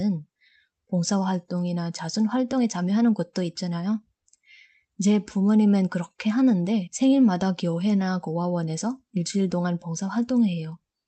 봉사활동이나 자선활동에 참여하는 것도 있잖아요. 제 부모님은 그렇게 하는데 생일마다 교회나 고아원에서 일주일 동안 봉사활동을 해요.